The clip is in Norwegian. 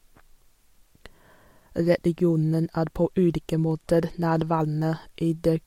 Religionen er på ulike måter nærværende i det